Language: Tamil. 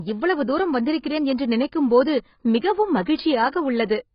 இவ்வளவு தூரம் வந்திருக்கிறேன் என்று நினைக்கும் போது மிகவும் மகிழ்ச்சியாக உள்ளது.